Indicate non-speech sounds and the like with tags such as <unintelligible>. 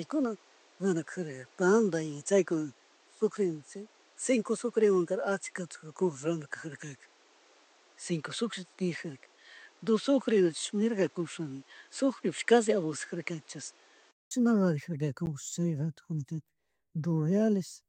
chaykuna <unintelligible> tanda ima chaykuna sucre chaywan cinco sucrewan ashka <unintelligible> kajarka shincio sucre tiyajarka dos sucre mirga cushani <noise> shuk kashi abanzajunakan chashna <noise> chashan <noise> chashnalaja <unintelligible> chay rato kunakan dos reales